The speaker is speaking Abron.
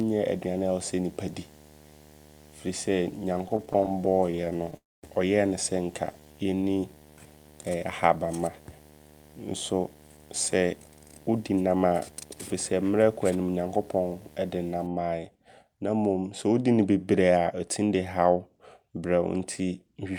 nyɛ aduane a ɛwɔ sɛ nnipa di. Firi sɛ Nyankopɔn bɔɔyɛ no, ɔyɛɛ ne sɛ nka yɛnni ahabanmma. Nso sɛ wodi nam a firi sɛ mmerɛ ɛɛkɔ anim no Nyankopɔn ɛde nam maayɛ. Na mmom sɛ wodi no bebree a ɔtim de haw brɛ wo. Nti